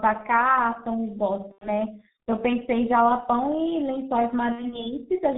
acatam e gostam, né? Eu pensei em jalapão e lençóis maranhenses, a